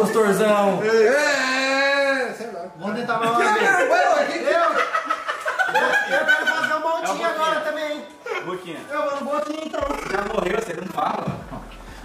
impostorzão. Ei, é, sei lá. Vamos tentar mais uma vez. agora também. Boquinha. Eu vou no Boquinha então. Já morreu, você não fala?